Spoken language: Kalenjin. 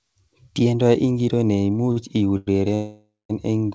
Tiendo ingiro nemuch iureren eng